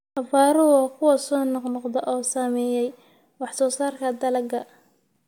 Abaaruhu waa kuwo soo noqnoqda oo saameeyay wax-soo-saarka dalagga.